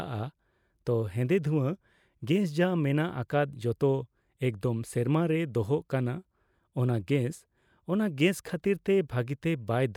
ᱪᱟᱞᱟᱜᱼᱟ ᱛᱚ ᱦᱮᱸᱫᱮ ᱫᱷᱩᱣᱟᱹ, ᱜᱮᱥ ᱡᱟ ᱢᱮᱱᱟᱜ ᱟᱠᱟᱫ ᱡᱚᱛᱚ ᱮᱠᱫᱚᱢ ᱥᱮᱨᱢᱟ ᱨᱮ ᱫᱚᱦᱚᱜ ᱠᱟᱱᱟ, ᱚᱱᱟ ᱜᱮᱥ᱾ ᱚᱱᱟ ᱜᱮᱥ ᱠᱷᱟᱹᱛᱤᱨ ᱛᱮ ᱵᱷᱟᱹᱜᱤᱛᱮ ᱵᱟᱭ